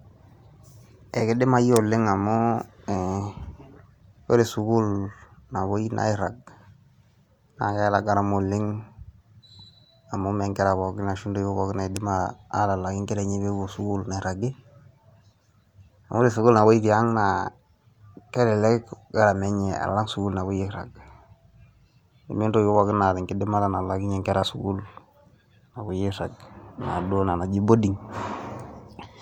Ekidimai oleng amu ,eeh wore sukul napoi airang, naa keeta garama oleng amu mee ngeraa pookin ashu ndoiwou pookin nadim atalaaki ngera enye peepuo sukul nairagi. Wore sukul napoi tiang naa kelelek garama enye alang sukul napoi airag . Neme ndoiwou pookin naata enkidimata naalakinye ngera sukul napoi airang naaduo ena naji boarding ,